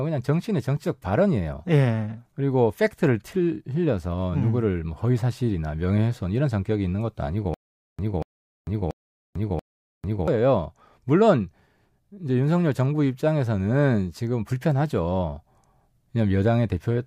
그냥 정치인의 정치적 발언이에요. 예. 그리고 팩트를 틀려서 음. 누구를 뭐 허위 사실이나 명예훼손 이런 성격이 있는 것도 아니고 거예요. 물론 이제 윤석열 정부 입장에서는 지금 불편하죠. 왜냐면 여당의 대표였던